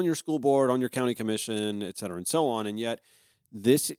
your school board, on your county commission, et cetera, and so on. And yet this